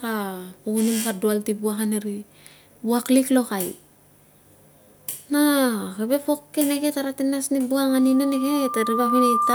na pukunim ka dual ti vuak anirl vuak lik lokei na keve pok ke neke kara te nas ni louk angan nina neke tari vapinel